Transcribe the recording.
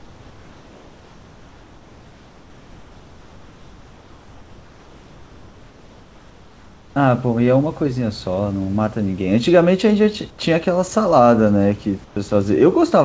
Ah, pô, e é uma coisinha só, não mata ninguém. Antigamente a gente já ti- tinha aquela salada, né, que o pessoal dizia... Eu gostava